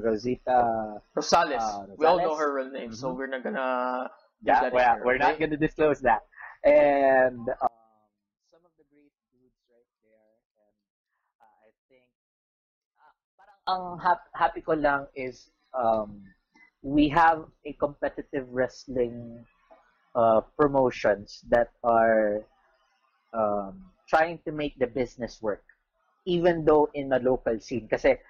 Rosita Rosales. Rosales. We all know uh, her real name, mm-hmm. so we're not gonna. Yeah, well, we're not gonna disclose that. And um, some of the great dudes right there, and uh, I think uh, parang ang hap- happy ko lang is um, we have a competitive wrestling uh, promotions that are um, trying to make the business work, even though in a local scene. Kasi,